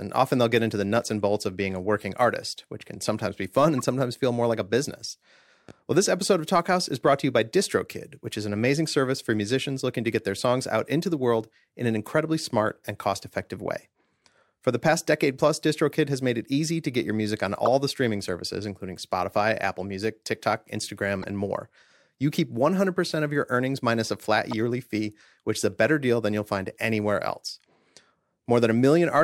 and often they'll get into the nuts and bolts of being a working artist, which can sometimes be fun and sometimes feel more like a business. Well, this episode of Talkhouse is brought to you by DistroKid, which is an amazing service for musicians looking to get their songs out into the world in an incredibly smart and cost effective way. For the past decade plus, DistroKid has made it easy to get your music on all the streaming services, including Spotify, Apple Music, TikTok, Instagram, and more. You keep 100% of your earnings minus a flat yearly fee, which is a better deal than you'll find anywhere else. More than a million